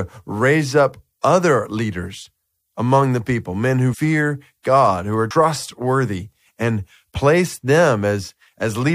raise up other leaders among the people, men who fear God, who are trustworthy, and place them as, as